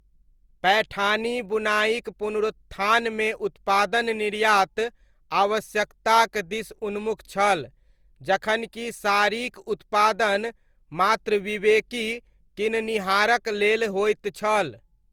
पैठानी बुनाइक पुनरुत्थानमे उत्पादन निर्यात आवश्यकताक दिस उन्मुख छल, जखन कि साड़ीक उत्पादन मात्र विवेकी किननिहारक लेल होइत छल।